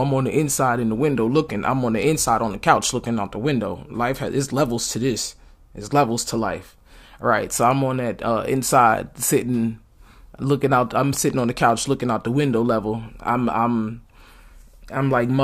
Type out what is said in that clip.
I'm on the inside in the window looking. I'm on the inside on the couch looking out the window. Life has its levels to this. It's levels to life. Right. So I'm on that uh, inside sitting, looking out. I'm sitting on the couch looking out the window level. I'm I'm I'm like mother